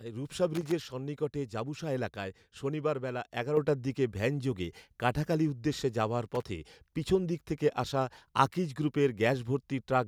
রূপসা ব্রীজের সন্নিকটে জাবুসা এলাকায় শনিবার বেলা এগারো টার দিকে ভ‍্যানযোগে কাটাখালী উদ্দেেশ্যে যাবার পথে পিছন দিক থেকে আসা আকিজ গ্রুপের গ‍্যাস ভর্তি ট্রাক